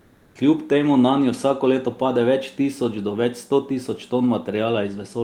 Kljub temu nanjo vsako leto pade več tisoč do več sto tisoč ton materiala iz vesolja.